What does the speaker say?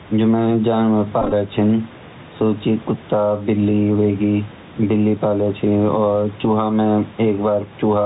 जु मैने जानवर पाल्या छन सु छ कुत्ता बिल्ली होएगी बिल्ली पाल्या छ और चूहा मैं एक बार चूहा